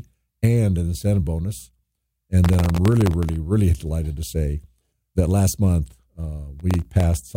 and an incentive bonus. And then I'm really, really, really delighted to say that last month uh, we passed